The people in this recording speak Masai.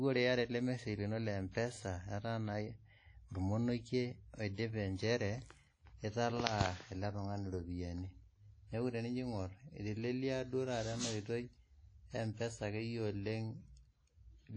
ore ieta ale lmesej lino le mpesa ata naake imoneike aidip inchere italaa ale tungani iropiyiani, neaku tenijo aing'orr etelilia duo ake iye taata ena oitoi empesa ake duo iye oleng